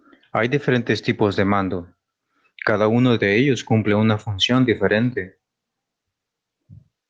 Hay diferentes tipos de mando; cada uno de ellos cumple una función diferente.